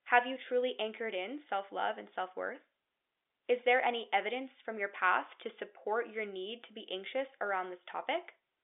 Have you truly anchored in self love and self worth? Is there any evidence from your past to support your need to be anxious around this topic?